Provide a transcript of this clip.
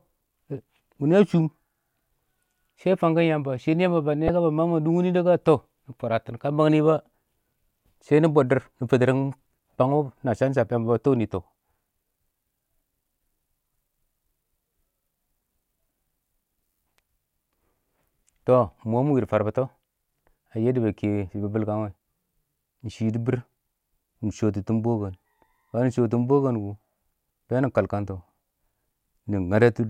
wʊnɪ a shʊʊm,shɛ fangkɪn Yamba, shɛ nɪ Yamba ba nɛ ka ba mangɪn mang dʊngʊm wɪ nɪ a, ka ba mang dɔ, shɛ nɪ bɔb dɪrr, nɪ fɛtirɛng bang wɔ na shasham, Yamba ba tɔnɪ tɔ. tɔ ɪng mɔ wɪ dɪ farbʊtɔ, a yɛddɛ ba kɛ wɪ, shɪ bɪlkɪkan, nɪ yɪdɪ bɪɪr, nɪ shɔɔtʊ bɔkɔn, ka nɪ shɔ tʊm bɔkɔn kʊ, bɛ nɪ kalkangtɔ nɪ ngadatɔ dʊr.